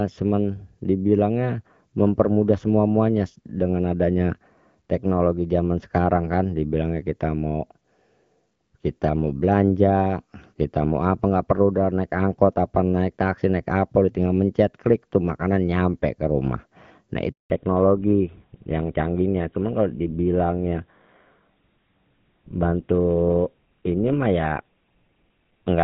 cuman dibilangnya mempermudah semua muanya dengan adanya teknologi jaman sekarang kan dibilangnya kita mau kita mau belanja kita mau apa enggak perlu udah naik angkot apa naik taksi naik apa dah tinggal mencet klik tuh makanan nyampe ke rumah nah itu teknologi yang canggihnya cuma kalau dibilangnya bantu ini mah ya nggak